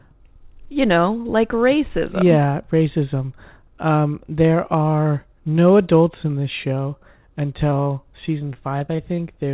You know, like racism. Yeah, racism. Um, there are no adults in this show until season five, I think. There's